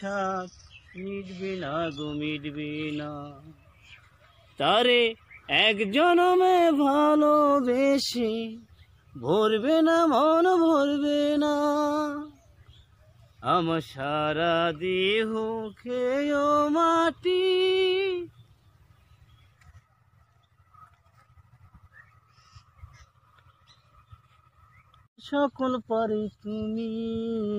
সাথ মিটবে না গো মিটবে না তারে এক জনমে ভালোবেসে ভরবে না মন ভরবে না আমার সারা দেহ খেয়েও মাটি সকল পারি তুমি